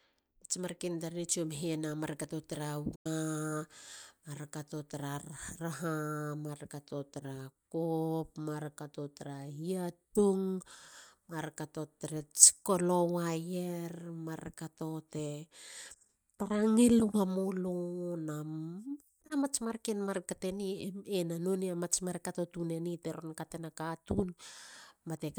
Markato tara wa. markato tara raraha. mar kato tara kop. markato tara hiatung. markato te tskolo waier. mar kato te tara ngil wemulu. nonei a mats mar kateni teron katena katun